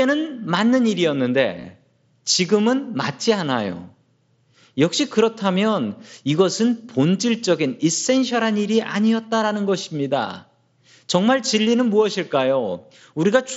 그때는 맞는 일이었는데 지금은 맞지 않아요. 역시 그렇다면 이것은 본질적인 이센셜한 일이 아니었다라는 것입니다. 정말 진리는 무엇일까요? 우리가